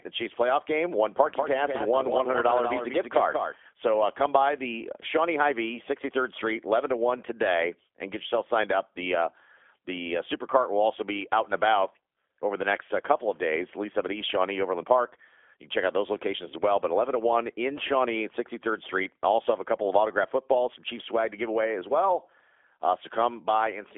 the Chiefs playoff game, one parking pass, and one $100 Visa gift card. So uh, come by the Shawnee Hy-Vee, 63rd Street, 11 to 1 today, and get yourself signed up. The uh, the uh, Super Cart will also be out and about over the next uh, couple of days. up at East Shawnee, Overland Park. You can check out those locations as well. But 11 to 1 in Shawnee, 63rd Street. I also have a couple of autographed footballs, some Chiefs swag to give away as well. Uh, so come by and see